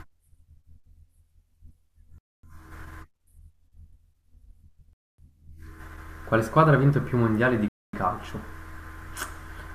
Quale squadra ha vinto più mondiali di calcio?